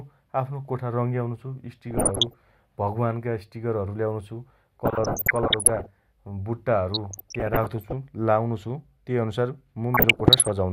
आफ्नो कोठा रंग्याउनो छु् । स्टीकरहरु भगवानका स्टीकरहरु ल्याउनो छु । कलर कलरका बुट्टाहरु त्याँ राख्तो छु । लाउनो छु । तेइ अनुसार मु मेरो कोठा सजाउँछु